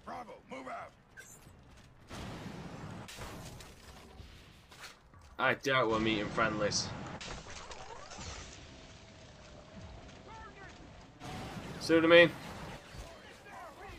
Bravo, move out. I doubt we're meeting friendlies. See what I mean?